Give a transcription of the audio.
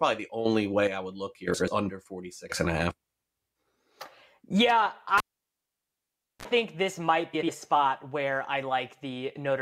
probably the only way I would look here is under 46 and a half. Yeah, think this might be a spot where I like the Notre